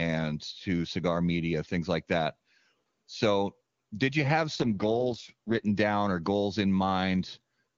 and to cigar media, things like that. So, did you have some goals written down or goals in mind